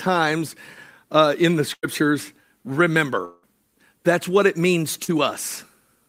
times uh, in the scriptures remember. That's what it means to us.